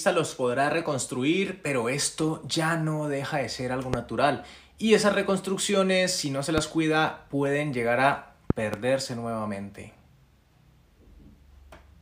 los podrá reconstruir, pero esto ya no deja de ser algo natural. Y esas reconstrucciones, si no se las cuida, pueden llegar a perderse nuevamente.